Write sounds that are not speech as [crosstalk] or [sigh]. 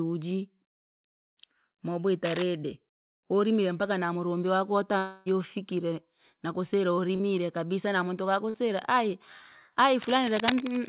luji, mwabwita rede, warimile mpaka na murumbi waku wotaha ufikire, nakusire warimirye kabisa na muntu vakusre ayi, ayi fulani [unintelligible]